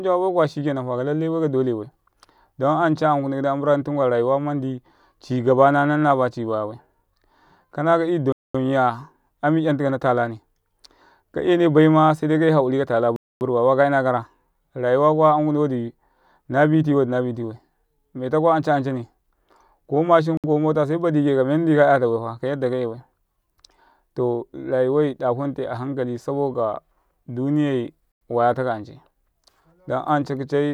jawabai kuwa shike nan kalalle bai ka ɗ ole bai ɗ onanca ankeni gida yam muran tunkwa rayuwa man ɗ i tina ɗ anu nanna baya tina baibai. kana ka 'yu ɗ anya ami yantikana talane ka'yene baima ami yantika na talane' ka ene baima ami yantika na talane. kayina ka kara rayuwakuwa ankuni wa ɗ i nabiti wa ɗ a nabitibai meta kuwa anca ancane ko moshin ko matuƙa se batike kamen ɗ i ka 'ya tabaifa kaya ɗ ɗ aka 'yaibai tora yuwai da ɗ onte a hankali saboka ɗ uniyay wayataka ancai dan anca kicai